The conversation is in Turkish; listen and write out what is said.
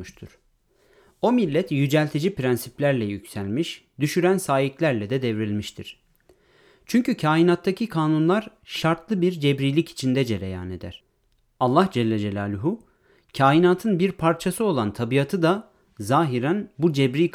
olmuştur. O millet yüceltici prensiplerle yükselmiş, düşüren sahiplerle de devrilmiştir. Çünkü kainattaki kanunlar şartlı bir cebrilik içinde cereyan eder. Allah Celle Celaluhu, kainatın bir parçası olan tabiatı da zahiren bu cebri